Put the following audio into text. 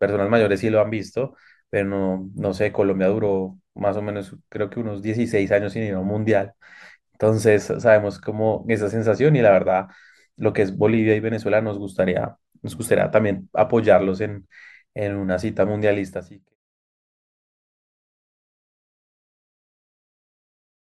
personas mayores sí lo han visto, pero no, no sé, Colombia duró más o menos creo que unos 16 años sin ir a un mundial. Entonces sabemos cómo esa sensación y la verdad lo que es Bolivia y Venezuela nos gustaría, nos gustaría también apoyarlos en, en una cita mundialista. Así que pues tengo que salir. Eh, si quieres después continuamos nuestra